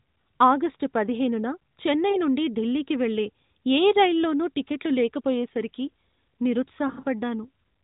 August పదిహేనున చెన్నై నుండి ఢిల్లీకి వెళ్ళే ఏ రైల్లోనూ టిక్కెట్లు లేకపోయేసరికి నిరుత్సాహపడ్డాను.